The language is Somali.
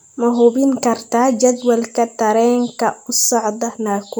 ma hubin kartaa jadwalka tareenka u socda nakuru